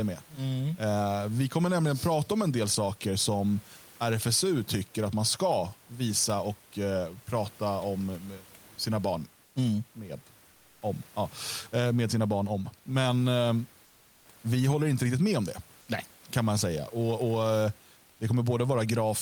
är med. Mm. Eh, vi kommer nämligen prata om en del saker som RFSU tycker att man ska visa och eh, prata om sina barn mm. med om. Ja, eh, med sina barn om. Men eh, vi håller inte riktigt med om det. Nej. Kan man säga. Och, och eh, det kommer både vara grafiskt,